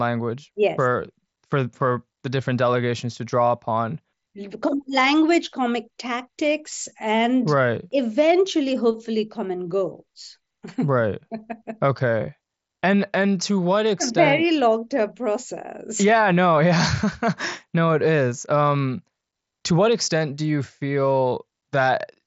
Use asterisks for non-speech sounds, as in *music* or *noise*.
language yes. for, for, for the different delegations to draw upon language, comic tactics, and right. eventually, hopefully, common goals. right. Okay. And and to what extent? A very long term process. Yeah. No. *laughs* Yeah. no, it is. Um, to what extent do you feel that